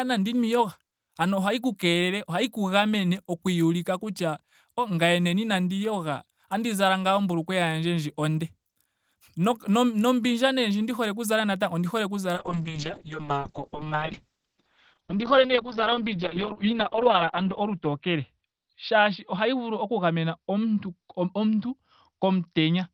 nande ino iyoga. ano ohayi ku keelela ohayi ku gamene kokuulika kutya aye ngame nena inandiiyoga otandi zala ngaa ombulukweya yandje ndji onde. Noka no nombindja nee ndji ndi hole okuza natango. ondi hole oku zala ombindja yomaako omale. Ondi hole nee okuza ombindja yo- yina olwaala ano olutokele shaashi ohayi vulu oku gamena omuntu omuntu komutenya.